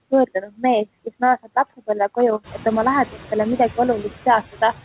võõrdunud mees, kes naaseb lapsepõlvekoju, et oma lähedastele midagi olulist teatada.